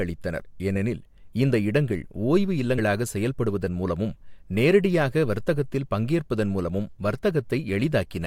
அளித்தனர், ஏனெனில் இந்த இடங்கள் ஓய்வு இல்லங்களாக செயல்படுவதன் மூலமும், நேரடியாக வர்த்தகத்தில் பங்கேற்பதன் மூலமும் வர்த்தகத்தை எளிதாக்கின.